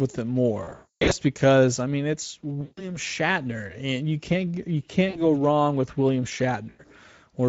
with it more. I guess because I mean it's William Shatner, and you can't you can't go wrong with William Shatner or